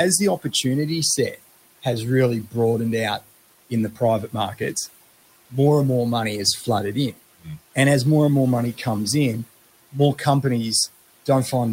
as the opportunity set has really broadened out in the private markets, more and more money is flooded in, mm. and as more and more money comes in, more companies don't find